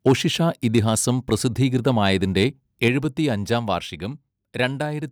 ഒഷിഷ ഇതിഹാസം പ്രസിദ്ധീകൃതമായതിന്റെ എഴുപത്തിഅഞ്ചാം വാർഷികം